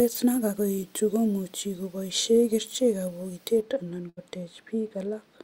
na kakoetu komuchi kobaishee kerchek ab bokitet ana kotach pik alak.